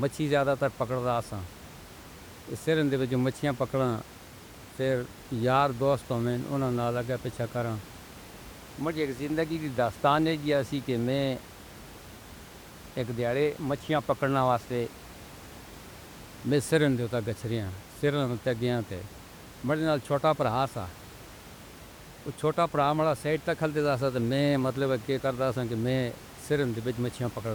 مچھی زیادہ تر پکڑدا سی۔ سرندے وچ مچھیاں پکڑدا۔ پھر یار دوست ہونا نہ لگے پچھا کرو۔ ماں جی زندگی دی داستان نہیں سی۔ کہ میں اک ڈھاڈے مچھیاں پکڑنے واسطے میں سرندے اتھے گُزرا۔ سرندے تگےاں تے ماں دے نال چھوٹا بھرا سی۔ او چھوٹا بھرا مینوں سائیڈ تکھل دے دسدا تے میں مطلب کے کر دسدا۔ کہ میں سرندے وچ مچھیاں پکڑدا